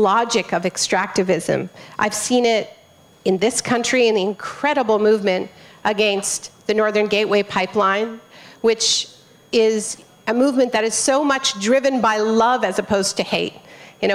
logic of extractivism. I've seen it in this country in the incredible movement against the Northern Gateway pipeline, which is a movement that is so much driven by love as opposed to hate. You know,